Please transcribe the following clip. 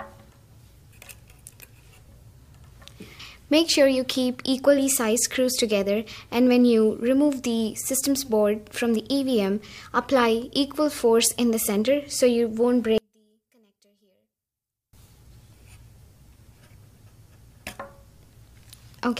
Make sure you keep equally sized screws together and when you remove the systems board from the EVM, apply equal force in the center so you won't break the connector here.